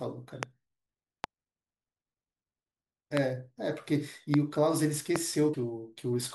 falou, cara. É, porque. E o Klaus, ele esqueceu que o, que o Escobar